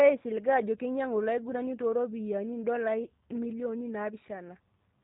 aisilig ajo keinyangu ilo aigurani toropiani £7m.